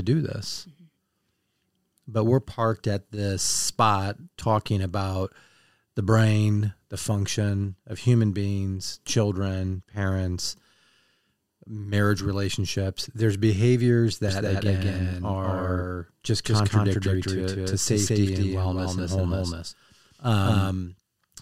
do this. Mm-hmm. But we're parked at this spot talking about the brain, the function of human beings, children, parents, marriage relationships. There's behaviors that again are just contradictory to to safety and wellness and wholeness. Um,